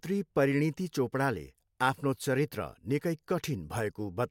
परिणिती चोपडाले आफ्नो चरित्र निकै कठिन भएको